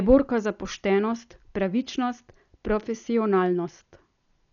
borka za poštenost, pravičnost, profesionalnost.